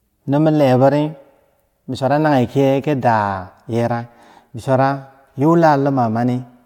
no min lebori bisura nage kiye ki da yera bisura yula nima mani